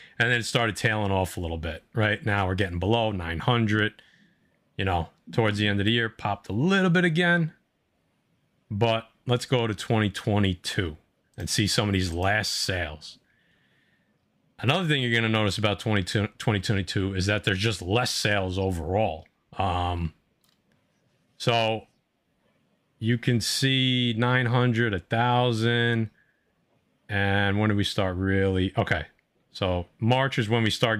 And then it started tailing off a little bit, right? Now we're getting below 900. You know, towards the end of the year, popped a little bit again, but let's go to 2022 and see some of these last sales. Another thing you're going to notice about 2022 is that there's just less sales overall. Um, so you can see 900, 1,000. And when do we start really? Okay. So March is when we start